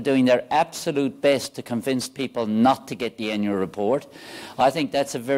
doing their absolute best to convince people not to get the annual report. I think that's a very